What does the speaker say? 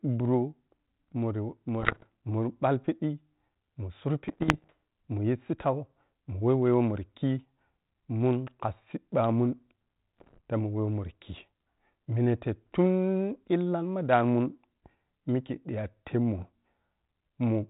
burro muri muriɓal pidi mur suru piɓi muyi citau munweh weh mur khi mun kha cibbamu ɓa mun weh weh mur khi mineta tun khan ma damun mikhe diya tebmu muh